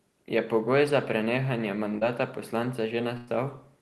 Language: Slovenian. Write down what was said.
Je pogoj za prenehanje mandata poslanca že nastal?